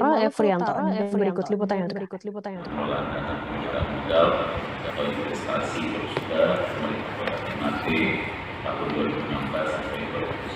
Maluku Utara Efrianto dan berikut liputannya untuk Anda melangkah kita modal investasi terus sudah menikmati tahun 2016 sampai